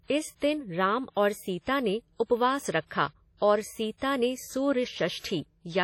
इस दिन राम और सीता ने उपवास रखा और सीता ने सूर्य षष्ठी या